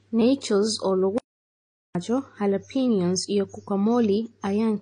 Nachos oo lagu farmaajo, jalape�os, iyo guacamole ayaa